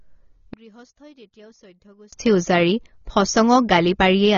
গৃহস্থই তেতিয়াও চৈধ্য গোষ্ঠী উজাৰি ফচঙক গালি পাৰিয়েই